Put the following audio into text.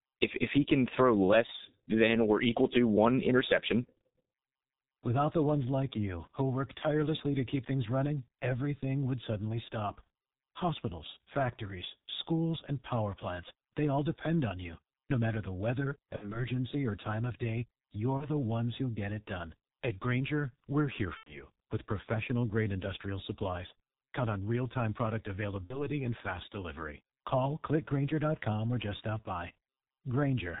if if he can throw less than or equal to one interception, without the ones like you who work tirelessly to keep things running, everything would suddenly stop. Hospitals, factories, schools, and power plants—they all depend on you. No matter the weather, emergency, or time of day, you're the ones who get it done. At Grainger, we're here for you with professional grade industrial supplies. Count on real time product availability and fast delivery. Call clickgranger.com or just stop by. Grainger